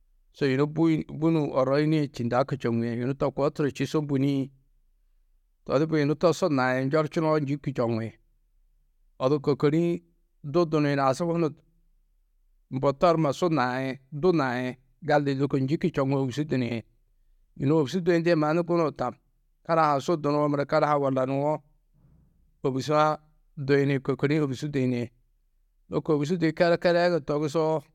Su yunu bûi bûnuũ orroyinîe ĉî ndaki čoŋîe yunu to koo turo čî su bûniĩ. To di bu yunu to su nai njorčinoo njîki čoŋi. Odu kôkori-ĩ du duniĩ asubu hunu mbo toruma su nai du nai gali di lôko njîki čoŋoo ôbusu duniĩ. Yunu ôbusu duyindĩ mannu gunuũ tam. Karaha-ã su dunuwo muro karaha wallanuwo ôbusa-ã duyini kôkori-ĩ ôbusu duyini. Lôko ôbusu duyi kelekeleego togusoo